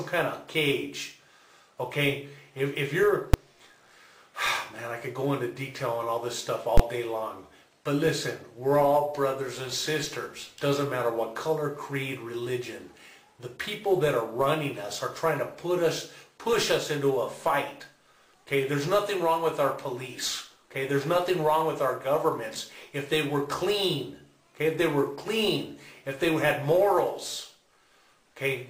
kind of cage. Okay? If, if you're man, I could go into detail on all this stuff all day long. But listen, we're all brothers and sisters. Doesn't matter what color, creed, religion. The people that are running us are trying to put us push us into a fight. Okay, there's nothing wrong with our police. Okay, there's nothing wrong with our governments if they were clean. Okay, if they were clean, if they had morals. Okay,